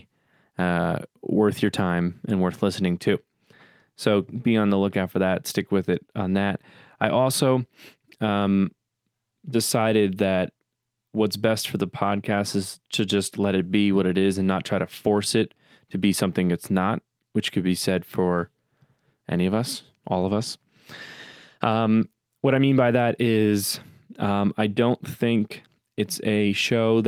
uh, worth your time and worth listening to. So be on the lookout for that. Stick with it on that. I also um, decided that what's best for the podcast is to just let it be what it is and not try to force it to be something it's not which could be said for any of us, all of us. Um, what I mean by that is, um, I don't think it's a show